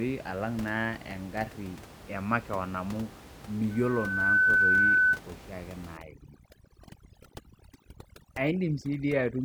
alang' naa engarhi emakeon amu miyiolo naa inkoitoi oshi ake naimi Aindim taa sii aitumia